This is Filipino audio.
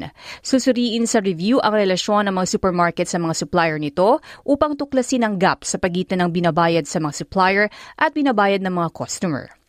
Susuriin sa review ang relasyon ng mga supermarket sa mga supplier nito upang tuklasin ang gap sa pagitan ng binabayad sa mga supplier at binabayad ng mga customer.